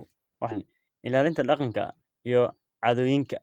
waxay ilaalinta dhaqanka iyo caadooyinka.